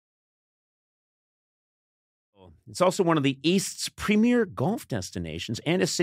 of all kinds. If you want that thrill, it's also one of the East's premier golf destinations and a city